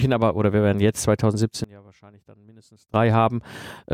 München, aber oder wir werden jetzt 2017 ja wahrscheinlich dann mindestens drei haben.